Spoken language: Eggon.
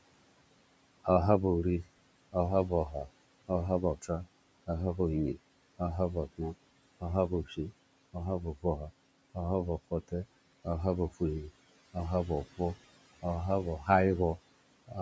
oha ba ori, oha ba ha oha ba tra oha ba oyin oha ba tuno, oha ba ofin oha ba ofuha oha ba fute oha ba fuyin oha ba okpo oha ba hayko